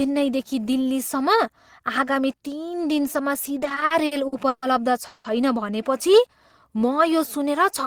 चेन्नईदेखि दिल्लीसम्म आगामी तिन दिनसम्म सिधा रेल उपलब्ध छैन भनेपछि म यो सुनेर